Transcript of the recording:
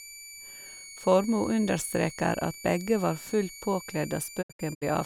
Formoe understreker at begge var fullt påkledd da spøken ble